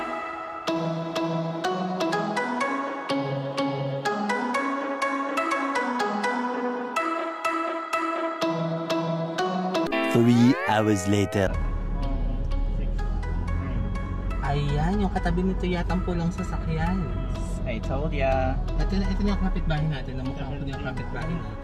hours later. Ayan, yung katabi nito yata ang pulang sasakyan. I told ya. Ito na, ito na yung kapitbahay natin. Namukha ko na yung kapitbahay natin.